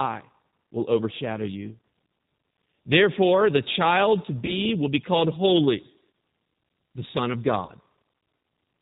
High will overshadow you. Therefore, the child to be will be called holy, the Son of God.